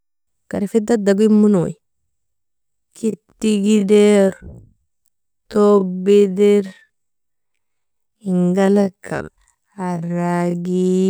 Karafita digermonui, keti gediro tob eder, ingalgka aaragie